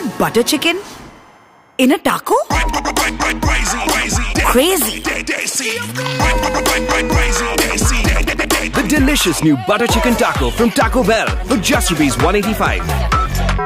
butter chicken in a taco? Crazy! The delicious new butter chicken taco from Taco Bell for just rupees 185.